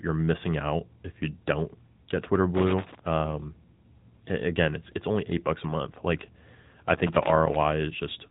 you're missing out if you don't get Twitter Blue. Um, again, it's it's only eight bucks a month. Like, I think the ROI is just